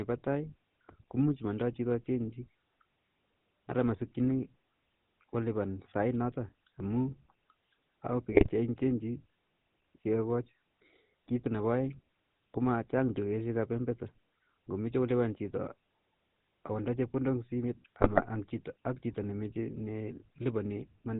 nepa tai, ko muj mandoi chito chenjik ara masikchini kolipan sain noto amu ako pokencheng chenjik sikekoj ,kito ne pa aeng ko machang dukaishek ap mpesa komeche kolipan chito akodai chepkondok in simiet ak chito nelipa